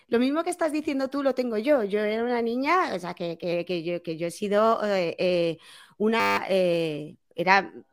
lo mismo que estás diciendo tú lo tengo yo. Yo era una niña, o sea, que, que, yo, que yo, he sido eh, eh, una, eh, era